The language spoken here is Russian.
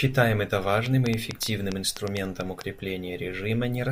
Считаем это важным и эффективным инструментом укрепления режима